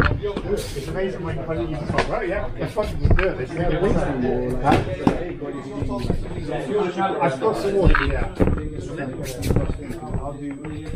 when you just go, right, yeah, it's fucking good. Yeah, I've got some water, yeah. I'll do,